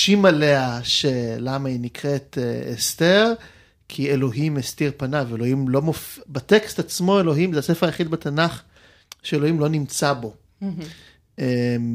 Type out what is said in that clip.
עליה שלמה היא נקראת אה, אסתר, כי אלוהים הסתיר פניו, אלוהים לא מופ... בטקסט עצמו אלוהים זה הספר היחיד בתנ"ך שאלוהים לא נמצא בו. Mm-hmm. אמ,